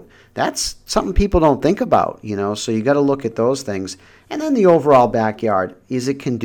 That's something people don't think about, you know, so you got to look at those things. And then the overall backyard is it